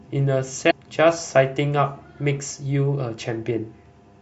in a sense just signing up makes you a champion